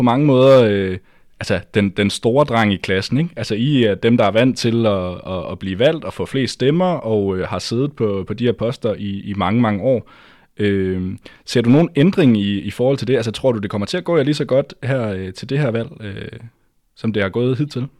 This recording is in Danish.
mange måder øh, altså den, den store dreng i klassen, ikke? Altså I er dem, der er vant til at, at, at blive valgt og få flest stemmer og øh, har siddet på, på de her poster i, i mange, mange år. Øh, ser du nogen ændring i, i forhold til det? Altså tror du, det kommer til at gå jer lige så godt her øh, til det her valg, øh, som det har gået hidtil?